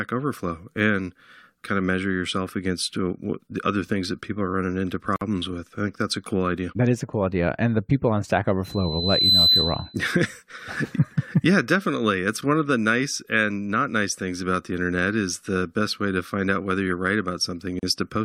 Overflow. And kind of measure yourself against uh, the other things that people are running into problems with. I think that's a cool idea. That is a cool idea, and the people on Stack Overflow will let you know if you're wrong. yeah, definitely. It's one of the nice and not nice things about the internet is the best way to find out whether you're right about something is to post